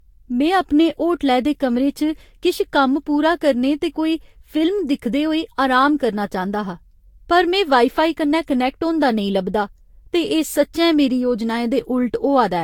में अपने होटलै दे कमरे च किश कम्म पूरा करने ते कोई फिल्म दिखदे होई अराम करना चांह्दा हा, पर में वाईफाई कन्नै कनैक्ट होंदा नेईं लभदा, ते एह् सच्चैं मेरी योजनाएं दे उल्ट होआ दा